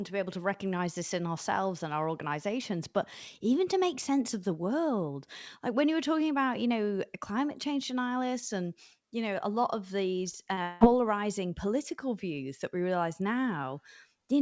to be able to recognize this in ourselves and our organizations but even to make sense of the world like when you were talking about you know climate change denialists and you know a lot of these uh, polarizing political views that we realize now the